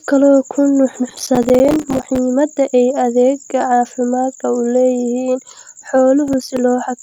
kaloo ku nuuxnuuxsadeen muhiimadda ay adeegga caafimaadku u leeyihiin xooluhu si loo